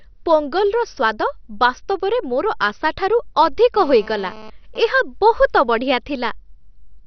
ପୋଙ୍ଗଲର ସ୍ୱାଦ ବାସ୍ତବରେ ମୋର ଆଶାଠାରୁ ଅଧିକ ହୋଇଗଲା। ଏହା ବହୁତ ବଢ଼ିଆ ଥିଲା।